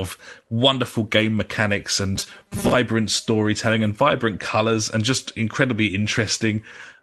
wonderful game mechanics and vibrant storytelling and vibrant colors and just incredibly interesting.